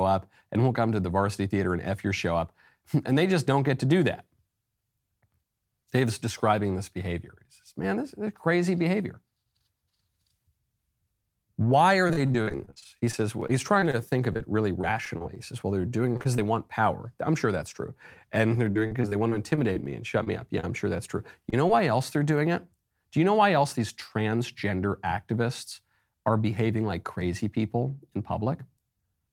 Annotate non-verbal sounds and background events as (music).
up, and we'll come to the Varsity Theater and F your show up. (laughs) And they just don't get to do that. Dave's describing this behavior. He says, Man, this is crazy behavior. Why are they doing this? He says, well, he's trying to think of it really rationally. He says, well, they're doing it because they want power. I'm sure that's true. And they're doing it because they want to intimidate me and shut me up. Yeah, I'm sure that's true. You know why else they're doing it? Do you know why else these transgender activists are behaving like crazy people in public?